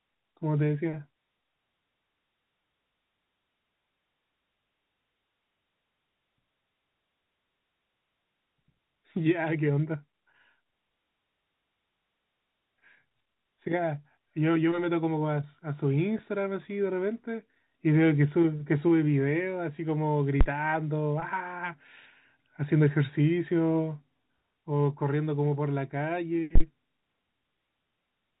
como te decía. Ya, ¿qué onda? Sí, ah, yo, yo me meto como a, a su Instagram así de repente y veo que, sube que sube videos así como gritando, ¡ah! haciendo ejercicio o corriendo como por la calle.